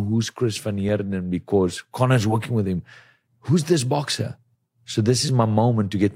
who's Chris Van Heerden because Conor's working with him. Who's this boxer? So this is my moment to get